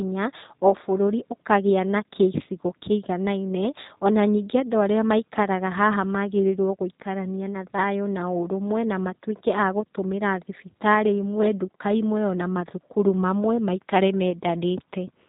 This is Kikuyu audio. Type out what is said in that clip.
Kenya. O bũrũri ũkagĩa na gĩcigo kĩiganaine. Ona ningĩ andũ arĩa maikaraga haha magĩrĩirwo gũikarania na thayũ na ũrũmwe na matuĩke a gũtũmĩra thibitarĩ imwe, nduka imwe ona mathukuru mamwe maikare mendanĩte.